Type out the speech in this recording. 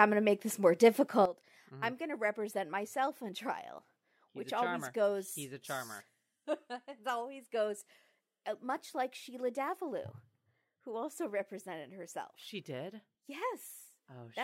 I'm going to make this more difficult. Mm-hmm. I'm going to represent myself on trial, He's which always goes. He's a charmer. it always goes, uh, much like Sheila Davalloo, who also represented herself. She did? Yes. Oh,